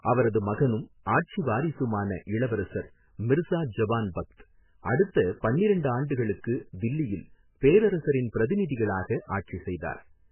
அவரது மகனும் ஆட்சிவாரிசுமான இளவரசர் மிர்சா ஜவான் பக்த் அடுத்த பன்னிரெண்டு ஆண்டுகளுக்கு தில்லியில் பேரரசரின் பிரதிநிதிகளாக ஆட்சி செய்தார்.